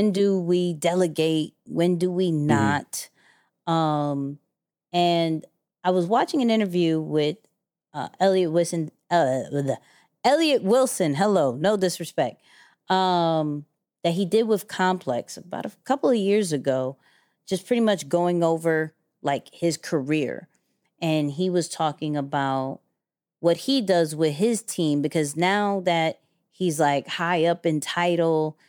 do we delegate? When do we mm-hmm. not? Mm-hmm. Um, and I was watching an interview with uh, Elliot Wilson. Uh, Elliot Wilson, hello, no disrespect, um, that he did with Complex about a couple of years ago, just pretty much going over like his career. And he was talking about what he does with his team because now that he's like high up in title